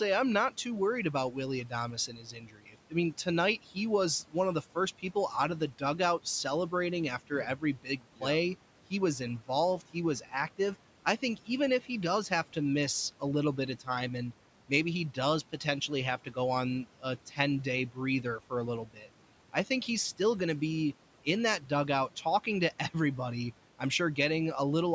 say I'm not too worried about Willy Adames and his injury. If, I mean, tonight he was one of the first people out of the dugout celebrating after mm. every big play. He was involved, he was active. I think even if he does have to miss a little bit of time and Maybe he does potentially have to go on a 10 day breather for a little bit. I think he's still going to be in that dugout talking to everybody. I'm sure getting a little